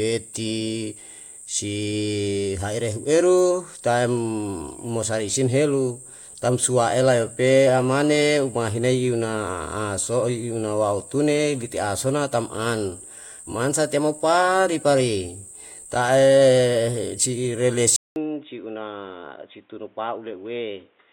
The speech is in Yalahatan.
weti, si haere hueru ta'em mosa isin helu, tam suwaela yope amane umahinai yuna asoi yuna wautune biti asona tam an. Mansa tyao mo pari pari, ta'e si irelesin si una si tunupa'u leuwe,